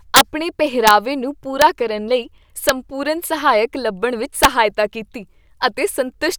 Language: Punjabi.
ਆਪਣੇ ਪਹਿਰਾਵੇ ਨੂੰ ਪੂਰਾ ਕਰਨ ਲਈ ਸੰਪੂਰਨ ਸਹਾਇਕ ਲੱਭਣ ਵਿੱਚ ਸਹਾਇਤਾ ਕੀਤੀ, ਅਤੇ ਸੰਤੁਸ਼ਟ